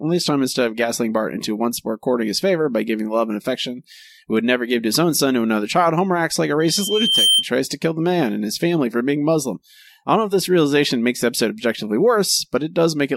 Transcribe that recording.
Only this time, instead of gaslighting Bart into once more courting his favor by giving love and affection he would never give to his own son to another child, Homer acts like a racist lunatic who tries to kill the man and his family for being Muslim. I don't know if this realization makes the episode objectively worse, but it does make it